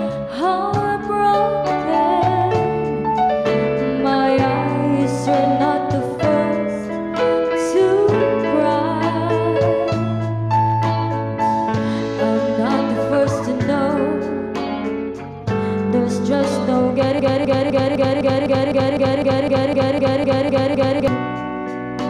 heartbroken. My eyes are not the first to cry. I'm not the first to know. There's just no getting.